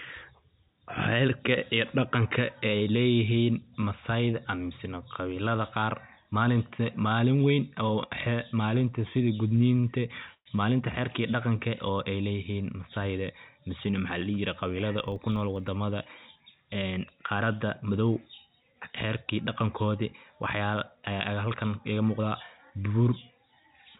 Xelka iyo dhaqanka ay leeyihin maasaida misna qabilada qaar malinta malin wayn oo malinta sida gudninta malinta xerka iyo dhanqanka oo ay leeyihin maasaida misna maxaa ladihi jire qabilada oo kunool wadamada ee qarada madow xerka iyo dhaqankoodi waxyala aya halkan iga muqda buur.